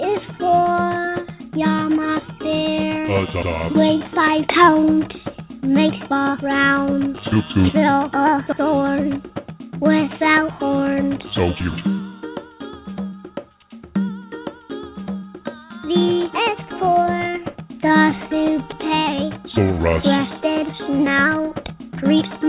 is four Yamas there? The top. Weight five pounds. Makes four round. Scoop, scoop. Fill a thorn. Without horns. So cute. So rust. Rusted snow creeps